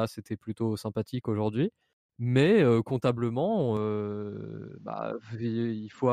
c'était plutôt sympathique aujourd'hui. Mais euh, comptablement, euh, bah, il faut